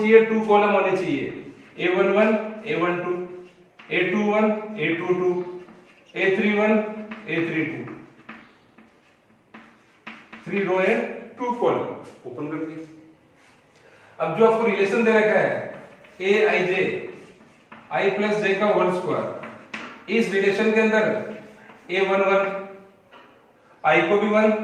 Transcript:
चाहिए to column होने चाहिए a one one a one two A two one A two two A three one A three two three row है two column open कर दीजिए अब जो आपको रिलेशन दे रखा है ए आई जे आई प्लस जे का होल स्क्वायर इस रिलेशन के अंदर ए वन वन आई को भी वन